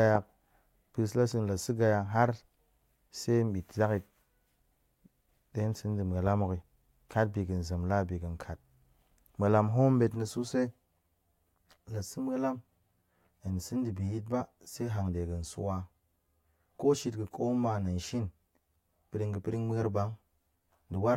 gaya, pa̱s la sa̱en la sa̱ gaya har se bit zak yit ɗe se nda̱ mualm yi, kat bi ga̱n zem la bi ga̱n kat, mualam hoom bt na̱ susai, la sa̱ mualam hen sa̱ dibi yit ba, se hanɗe ga̱n swa, ko shit ga̱ koom ma hen nen shin, piring ga̱ piring muer bang nɗe war